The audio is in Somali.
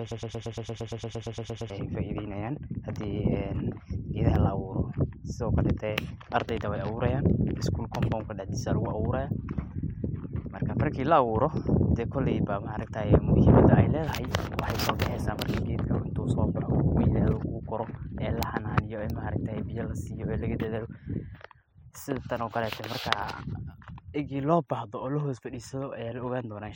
dabeesha, ayeey faideynayiin, sido kaleete ardeyda weey abuurayan, iskuul compound dexdiisa ayaa ku abuurayan, marki la abuuro muhiimada aay ledahay waxeey soo baxeysa marki uu geedaha aay koraan oo laxanaaneyo, biya lasiiyo ee lagu dadaalo, marki loo baahdo oo lahoos fadiisto ayaa la ogaan doona